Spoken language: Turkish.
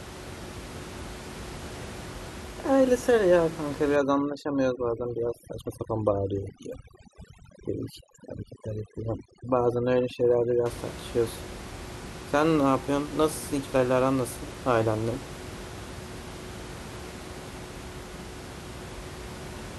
Ailesel ya kanka biraz anlaşamıyoruz bazen biraz saçma sapan bağırıyor ediyor. Değişik hareketler yapıyor. Bazen öyle şeylerde biraz tartışıyoruz. Sen ne yapıyorsun? Nasıl sizinkilerle aran nasıl? Ailenle.